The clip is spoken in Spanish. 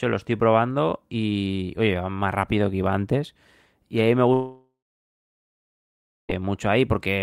lo estoy probando y, oye, va más rápido que iba antes. Y a mí me mucho ahí, porque